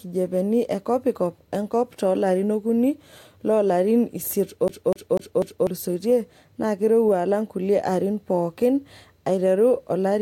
nkijiepeni e kopikop enkop toolarin okuni loolarin isiet ootulusoitie naa keirowua alang kulie arin pookin aiteru